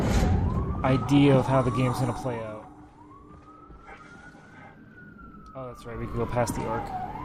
idea of how the game's gonna play out. Oh, that's right, we can go past the Ark.